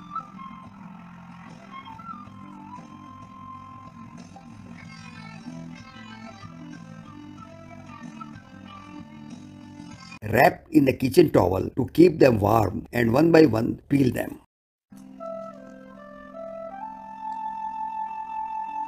Wrap in a kitchen towel to keep them warm and one by one peel them.